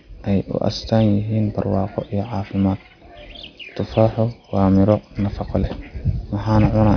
ay u astaan u yihiin barwaaqo iyo caafimaad. Tufaaxu waa midho nafaqo leh, waxaana cunaya